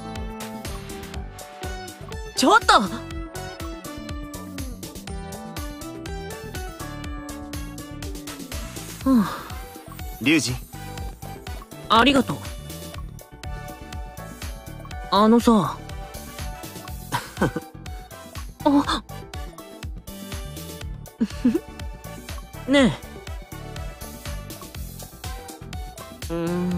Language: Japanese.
ちょっとリュウジありがとうあのさ あねえうん